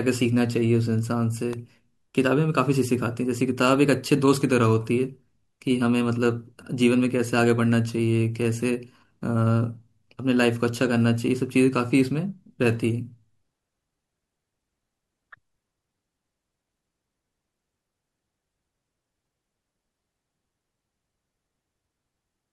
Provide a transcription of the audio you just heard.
क्या सीखना चाहिए उस इंसान से किताबें हमें काफ़ी चीज़ सिखाती हैं जैसे किताब एक अच्छे दोस्त की तरह होती है कि हमें मतलब जीवन में कैसे आगे बढ़ना चाहिए कैसे अ, अपने लाइफ को अच्छा करना चाहिए ये सब चीज़ें काफ़ी इसमें रहती हैं